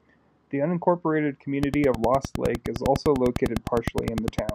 The unincorporated community of Lost Lake is also located partially in the town.